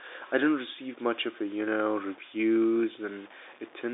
i didn't receive much of a you know reviews and attention